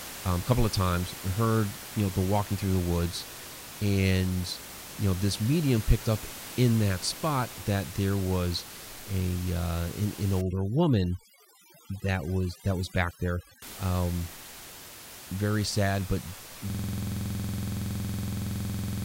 um, a couple of times, heard you know the walking through the woods, and you know this medium picked up in that spot that there was a uh, an, an older woman that was that was back there um, very sad but